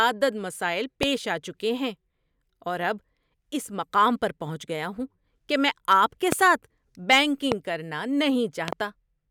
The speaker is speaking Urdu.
مسائل پیش آ چکے ہیں اور اب اس مقام پر پہنچ گیا ہوں کہ میں آپ کے ساتھ بینکنگ کرنا نہیں چاہتا۔